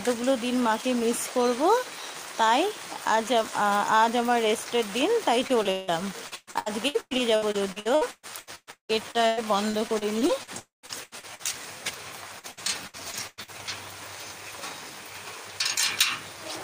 এতগুলো দিন মাকে মিস করব তাই আজ আজ আমার রেস্টের দিন তাই চলে এলাম আজকেই ফিরে যাব যদিও গেটটা আগে বন্ধ করে নিই